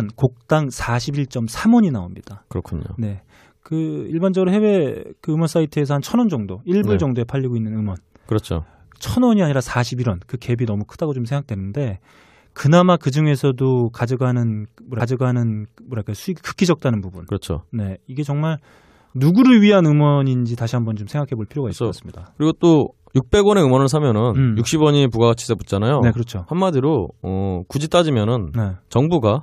곡당 41.3원이 나옵니다. 그렇군요. 네. 그 일반적으로 해외 그 음원 사이트에서 한1 0 0 0원 정도, 1불 네. 정도에 팔리고 있는 음원. 그렇죠. 0 원이 아니라 41원. 그 갭이 너무 크다고 좀 생각되는데 그나마 그 중에서도 가져가는 뭐랄까 수익이 극히 적다는 부분. 그렇죠. 네. 이게 정말 누구를 위한 음원인지 다시 한번 좀 생각해 볼 필요가 있을 것 같습니다. 그리고 또 600원의 음원을 사면은 음. 60원이 부가가치세 붙잖아요. 네, 그렇죠. 한마디로 어, 굳이 따지면은 네. 정부가